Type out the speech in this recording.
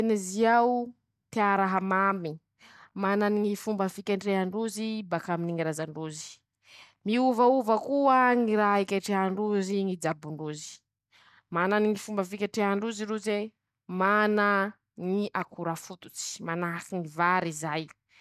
an'Indônezia ao ,tea raha mamy ,manany ñy fomba fiketrehan-drozy bakaminy ñy razan-drozy; miovaova koa ñy raha iketrehan-drozy ñy jabon-drozy ,manany ñy fomba fiketrehan-drozy roze ,mana ñy akora fototsy ,manahaky ñy vary zay